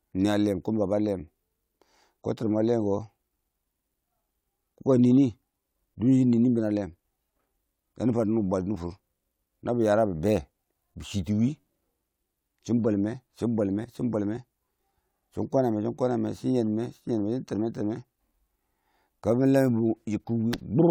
nia lɛm iɪng kumba ba a lɛm kɔ tɛɛn mɪ lem kɔ bɪ fʊkke nɪɪn kʊ tɛɛn mɪ a lem yani fani wʊm bwa dini fʊr nabi yara bibe nabbi shɪtɪn wɪɪn shɪn bwelme, shɪn bwelme shɪn bwelme shɪn kwana mɪ shɪn kwaname shɪn yenme shɪn yen mɔ shɪ tɛɛnme tɛɛn mɛ kabɪ lɛ kɛ yikki wɪɪn bʊʊ